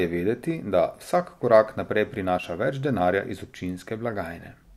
je vedeti, da vsak korak naprej prinaša več denarja iz občinske blagajne.